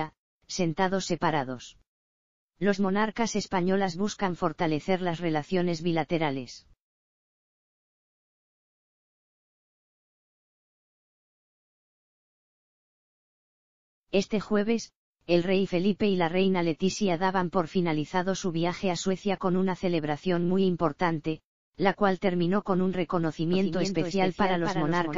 sentados separados. Los monarcas españolas buscan fortalecer las relaciones bilaterales. Este jueves, el rey Felipe y la reina Leticia daban por finalizado su viaje a Suecia con una celebración muy importante, la cual terminó con un reconocimiento especial para los monarcas